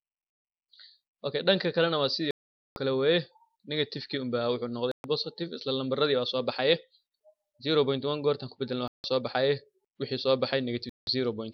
okay dhanka kalena waa sidii oo kale weeye negativekii unbaa wuxuu noqday positive isla lambaradii waa soo baxaya zero point one goortan ku bedelna waxaa soo baxaya wixii soo baxay negative zero point